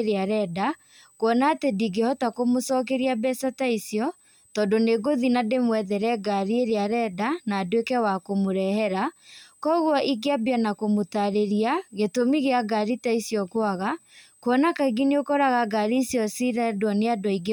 ĩrĩa arenda kũona atĩ ndĩngĩhota kũmũcokerĩa mbeca ta ĩcĩo tondũ nĩ gũthĩĩ na ndĩmũethere ngarĩ ĩrĩa arenda na ndwĩke wa kũmũrehera ,kogwo ĩngĩambĩa na kũmũtarĩrĩa gĩtũmĩ kĩa ngarĩ ta ĩcĩo kwaga kũona kangĩ nĩũkoraga ngarĩ ĩcĩo cĩrendwo nĩ andũ angĩ